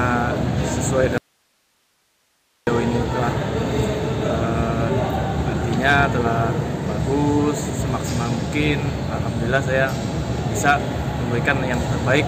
sesuai dengan ini telah uh, eh, artinya telah bagus semaksimal mungkin alhamdulillah saya bisa memberikan yang terbaik